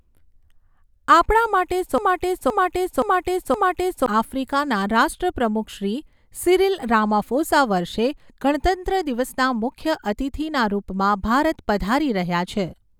આપણા માટે આફ્રિકાના રાષ્ટ્રપ્રમુખશ્રી સિરિલ રામાફોસા વર્ષે ગણતંત્ર દિવસના મુખ્ય અતિથિના રૂપમાં ભારત પધારી રહ્યા છે.